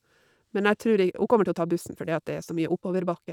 Men jeg trur i hun kommer til å ta bussen, fordi at det er så mye oppoverbakke.